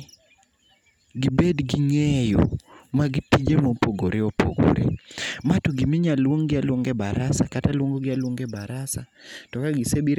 gibed gi ng'eyo mag tije mopogore opogore. Ma to gima inyaluong gi aluonga e baraza, kata aluongo gi aluonga e baraza to kagisebiro